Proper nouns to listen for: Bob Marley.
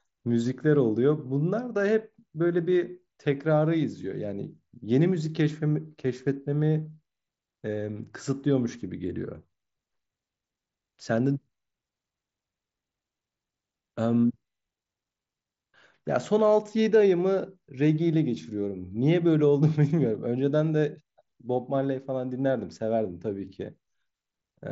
müzikler oluyor. Bunlar da hep böyle bir tekrarı izliyor. Yani yeni müzik keşfemi, keşfetmemi e, kısıtlıyormuş gibi geliyor. Sen de Ya son altı yedi ayımı reggae ile geçiriyorum. Niye böyle oldu bilmiyorum. Önceden de Bob Marley falan dinlerdim, severdim tabii ki e,